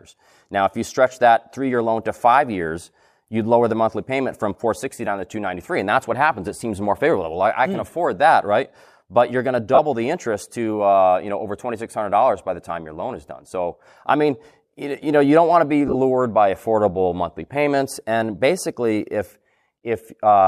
Now, if you stretch that three-year loan to five years, you'd lower the monthly payment from four sixty down to two ninety-three, and that's what happens. It seems more favorable. Well, I, I, can mm. afford that, right? But you're going to double the interest to uh, you know over twenty six hundred dollars by the time your loan is done. So, I mean, you know, you don't want to be lured by affordable monthly payments. And basically, if if